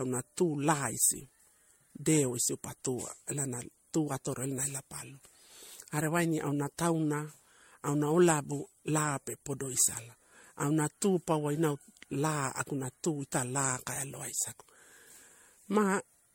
elauna tu laesi. Deo isiu pa tu ala na tuatoro elna la pa aloa. Are waini auna tauna auna olabu la pe podo isala. Auna tu paua inau la aguna tu ita la ka aloaisa. Ma